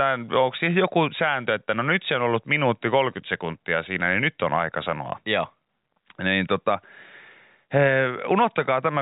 onko siis joku sääntö, että no nyt se on ollut minuutti 30 sekuntia siinä, niin nyt on aika sanoa. Joo. Niin tota, he, eh, unohtakaa tämä